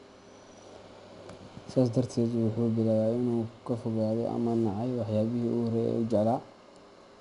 Sidaas darteed, wuxuu bilaabaa inuu ka fogaado ama nacay waxyaabihii uu horey u